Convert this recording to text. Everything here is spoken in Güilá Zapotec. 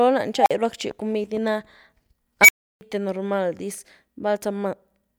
na’ tcha’yru ractché comid, nii na’ aceite normal dis, val zah